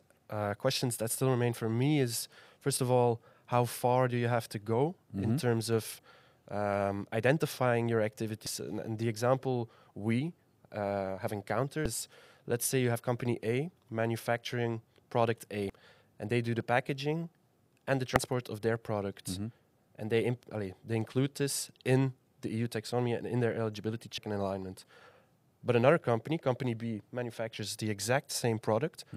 uh, questions that still remain for me is first of all, how far do you have to go mm -hmm. in mm-hmm. terms of um, identifying your activities. And, and the example we uh, have encountered is let's say you have company A manufacturing product A, and they do the packaging and the transport of their product. Mm -hmm. And they, imp- they include this in the EU taxonomy and in their eligibility check and alignment. But another company, company B, manufactures the exact same product, mm